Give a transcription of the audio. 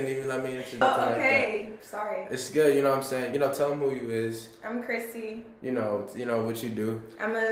not even let me introduce oh, okay. like Sorry. It's good, you know what I'm saying? You know, tell them who you is. I'm Chrissy. You know, you know what you do. I'm a,